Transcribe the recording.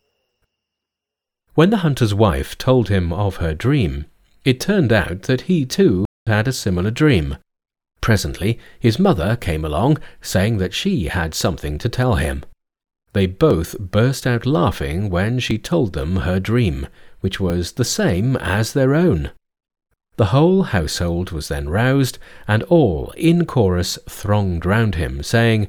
When the hunter's wife told him of her dream, it turned out that he too had a similar dream, Presently his mother came along, saying that she had something to tell him. They both burst out laughing when she told them her dream, which was the same as their own. The whole household was then roused, and all in chorus thronged round him, saying,